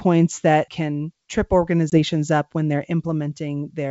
points that can trip organizations up when they're implementing their